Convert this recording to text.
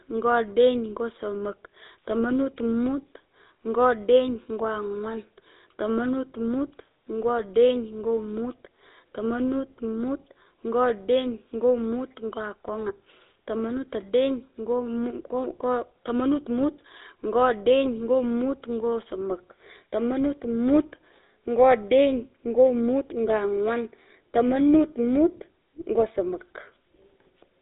ngo odeny nyo somok, tamanut mut ngo odeny nyo angwan, tamanut mut ngo odeny ngo mut, tamanut mut ngo odeny ngo mot nyo akong’a, tamanut odeny tamanut mut ngo odeny mut nyo somok, tamanut mut nyo odeny nyo mut nyo anywan tamanut mut nyo odeny nyo mut nyo angwan, tamanut mut nyo somok.